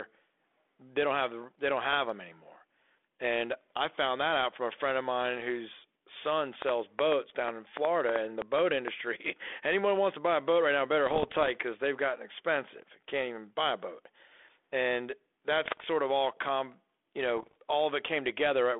they don't have they don't have them anymore. And I found that out from a friend of mine whose son sells boats down in Florida in the boat industry. Anyone wants to buy a boat right now better hold tight because they've gotten expensive. Can't even buy a boat. And that's sort of all come you know, all of it came together at